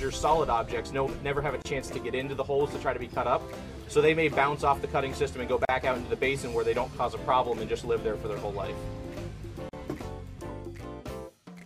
solid objects no, never have a chance to get into the holes to try to be cut up. So they may bounce off the cutting system and go back out into the basin where they don't cause a problem and just live there for their whole life.